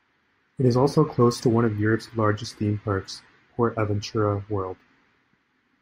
It is also close to one of Europe's largest theme parks, PortAventura World.